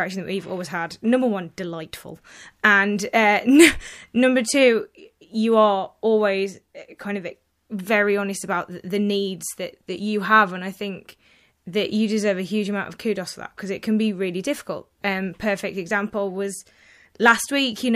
interaction that we've always had. Number one, delightful, and uh, n- number two, you are always uh, kind of uh, very honest about the needs that that you have. And I think that you deserve a huge amount of kudos for that because it can be really difficult. Um, perfect example was last week. You